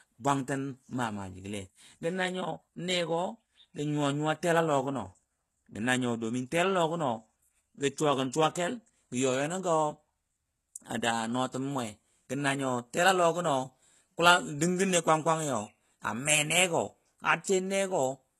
bwantan maaji gɔ lei gə nanyo nego ga nyuwa nyuwa talo ji, gə nanyo gə yoyo nə gə ds yutəm mwe gə nanyo tela lɔgənɔ dɨngɨn ne kwang kwa nyi har nego she be